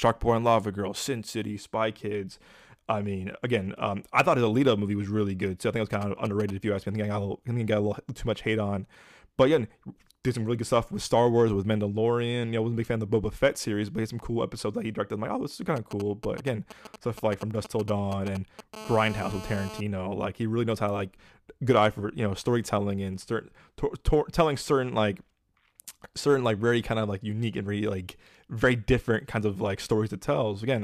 Sharkboy and Lava Girl, Sin City, Spy Kids. I mean, again, um, I thought his Alita movie was really good, so I think it was kind of underrated. If you ask me, I think I got a little, I think I got a little too much hate on. But again, did some really good stuff with Star Wars, with Mandalorian. You know, I wasn't a big fan of the Boba Fett series, but he had some cool episodes that he directed. I'm like, oh, this is kind of cool. But again, stuff like From Dusk Till Dawn and Grindhouse with Tarantino, like he really knows how like good eye for you know storytelling and certain, telling certain like certain like very kind of like unique and very like very different kinds of like stories to tell. So again,